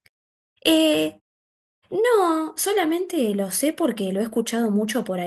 Eh, no, solamente lo sé porque lo he escuchado mucho por